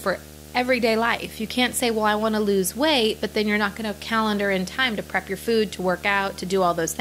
for everyday life. You can't say, well, I want to lose weight, but then you're not going to calendar in time to prep your food, to work out, to do all those